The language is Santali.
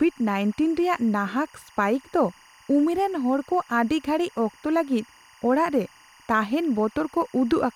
ᱠᱳᱵᱷᱤᱰᱼ᱑᱙ ᱨᱮᱭᱟᱜ ᱱᱟᱦᱟᱜ ᱥᱯᱟᱭᱠ ᱫᱚ ᱩᱢᱮᱨᱟᱱ ᱦᱚᱲᱠᱚ ᱟᱹᱰᱤ ᱜᱷᱟᱹᱲᱤᱡ ᱚᱠᱛᱚ ᱞᱟᱹᱜᱤᱫ ᱚᱲᱟᱜ ᱨᱮ ᱛᱟᱦᱮᱱ ᱵᱚᱛᱚᱨ ᱠᱚ ᱩᱫᱩᱜ